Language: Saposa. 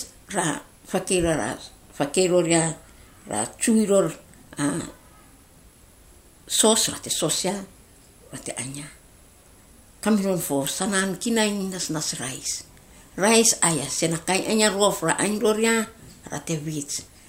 ra fakei ror ya, ra tsu iny ror sos ra te sos ya ra te ainy ya. Kaminon fo sanaan kinai iny nasnas rais ai a sen a kainy ainy a rof, ra ainy ror ya ra te vits.